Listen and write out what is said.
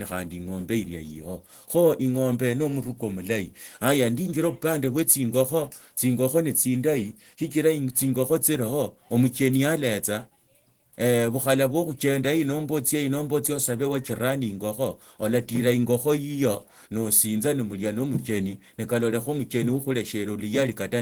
khandi ing’ombe ila iloho kho ing’ombe nimurusia mulahi haya nindinziila bupande bwa tsingokho tsingoho ne tsindahi sichira tsingokho tsiliho mucheni aletsa bukhala bwa khuchenda ino nomba otsie hiyo nomba otsie osabe wa chirani ingokho olatira ingokho yiyo nosinza nolia no omucheni nekallekha omucheni akhuleshele luyali kata